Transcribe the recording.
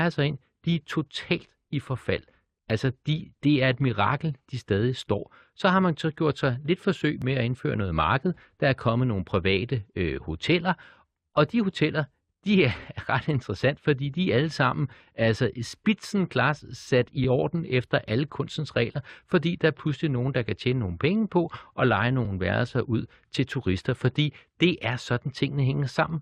sig ind, de er totalt i forfald. Altså, de, det er et mirakel, de stadig står. Så har man så gjort sig lidt forsøg med at indføre noget marked. Der er kommet nogle private øh, hoteller, og de hoteller, de er ret interessant, fordi de er alle sammen altså klart sat i orden efter alle kunstens regler, fordi der er pludselig nogen, der kan tjene nogle penge på og lege nogle værelser ud til turister, fordi det er sådan, tingene hænger sammen.